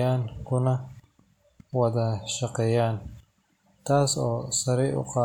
kuna wada shaqeeyaan, taas oo sare u